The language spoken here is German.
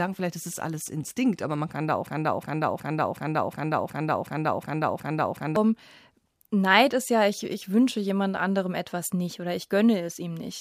sagen vielleicht, es ist alles Instinkt, aber man kann da auch darum, Neid ist ja, ich, ich wünsche jemand anderem etwas nicht oder ich gönne es ihm nicht.